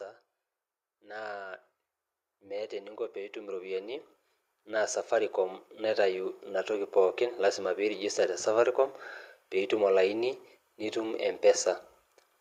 naa meeta eninko peitum iropiyiani naa safaricom naitayu inatoki pookin lasima pirijista te Safaricom piitum olaini nitum mpesa